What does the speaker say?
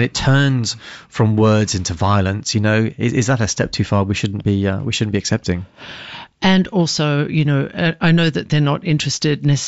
it turns from words into violence. You know, is, is that a step too far? We shouldn't be uh, we shouldn't be accepting. And also, you know, uh, I know that they're not interested